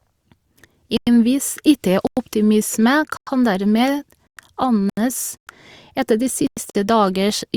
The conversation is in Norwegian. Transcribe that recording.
En viss IT-optimisme kan dermed anes, etter de siste dagers